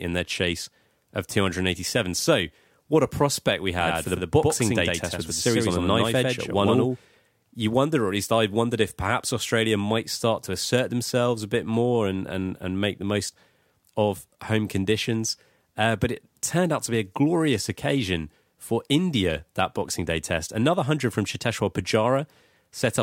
in their chase of 287. So, what a prospect we had for the Boxing Day test with the series on a knife edge at 1 all. You wonder, or at least I wondered, if perhaps Australia might start to assert themselves a bit more and, and, and make the most of home conditions. Uh, but it turned out to be a glorious occasion for India that Boxing Day test. Another 100 from Cheteshwar Pujara set